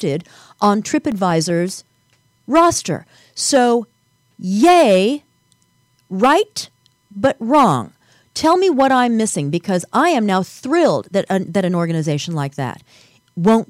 on TripAdvisor's roster. So, yay, right, but wrong. Tell me what I'm missing because I am now thrilled that, uh, that an organization like that won't